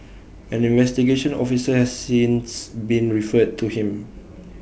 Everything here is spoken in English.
an investigation officer has since been referred to him